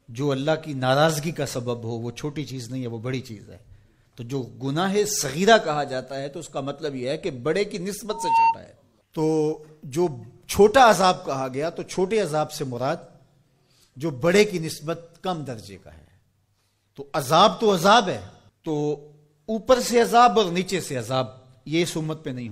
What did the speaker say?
जो अल्लाह की नाराजगी का सबब हो वो छोटी चीज़ नहीं है वो बड़ी चीज़ है तो जो गुनाह सगीरा कहा जाता है तो उसका मतलब यह है कि बड़े की नस्बत से छोटा है तो जो छोटा अजाब कहा गया तो छोटे अजाब से मुराद जो बड़े की नस्बत कम दर्जे का है तो अजाब तो अजाब है तो ऊपर से अजाब और नीचे से अजाब ये इस उम्मत पे नहीं